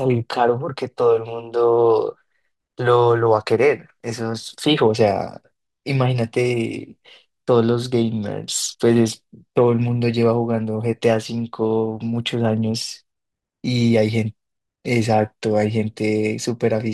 salir caro porque todo el mundo. lo, lo va a querer, eso es fijo, o sea, imagínate todos los gamers, pues es- todo el mundo lleva jugando GTA cinco muchos años y hay gente, exacto, hay gente súper